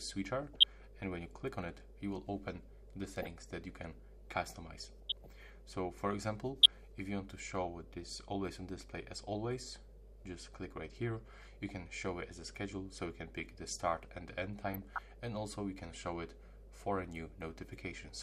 switcher and when you click on it you will open the settings that you can customize. So for example if you want to show this always on display as always just click right here you can show it as a schedule so you can pick the start and the end time and also we can show it for a new notification so